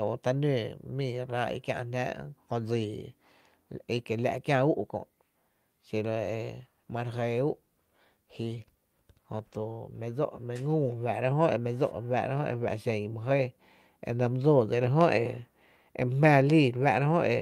o ta nóó mii ráá’ i kiä’ jnáá’ jö dsii i, i kiela’ kiä’ ú’ kö’ xiro e ma re jɇɇ ú’ ji jötu mi dsó’ mi ngüü ew faá´’ráá’ jö e my jɇɇ enɇ my dsóó dsiráá’ jö e my jmⱥⱥ lii e re fá’ra jö e